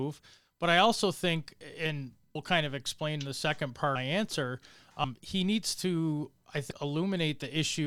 move. But I also think, and will kind of explain the second part my answer, um, he needs to, I think, illuminate the issue